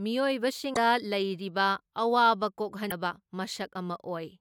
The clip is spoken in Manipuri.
ꯃꯤꯑꯣꯏꯕ ꯁꯤꯡꯗ ꯂꯩꯔꯤꯕ ꯑꯋꯥꯕ ꯀꯣꯛꯍꯟꯅꯕ ꯃꯁꯛ ꯑꯃ ꯑꯣꯏ꯫